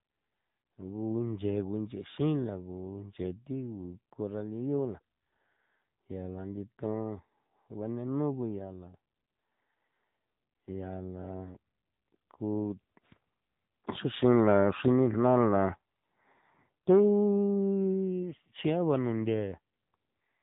gunche gunchexila gunche thigu coralillo la ya la ndithon venenu guyala yala ku xri xrinla xini jna la tu xiaba nunthe